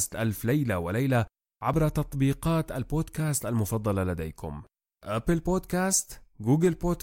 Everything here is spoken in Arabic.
ألف ليلة وليلة عبر تطبيقات البودكاست المفضلة لديكم أبل بودكاست، جوجل